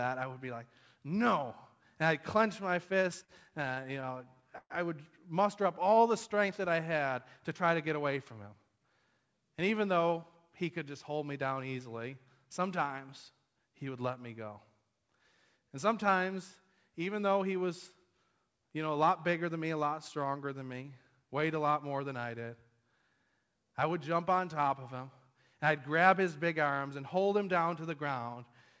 that, I would be like, no. And I'd clench my fist, uh, you know, I would muster up all the strength that I had to try to get away from him. And even though he could just hold me down easily, sometimes he would let me go. And sometimes, even though he was, you know, a lot bigger than me, a lot stronger than me, weighed a lot more than I did, I would jump on top of him, and I'd grab his big arms and hold him down to the ground.